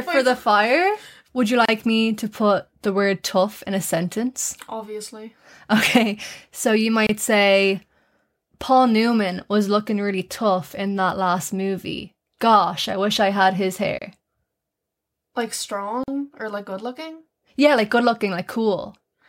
for the fire? Would you like me to put the word tough in a sentence? Obviously. Okay, so you might say, Paul Newman was looking really tough in that last movie. Gosh, I wish I had his hair. Like strong or like good looking? Yeah, like good looking, like cool.